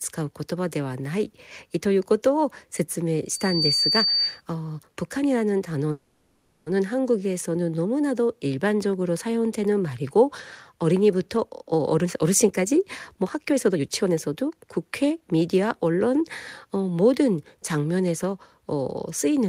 使う言葉ではないということを説明したんですが북한이라는단어는한국에서는너무나도일반적으로사용되는말이고 어린이부터 어, 어른, 어르신까지 뭐 학교에서도 유치원에서도 국회, 미디어, 언론 어, 모든 장면에서 어, 쓰이는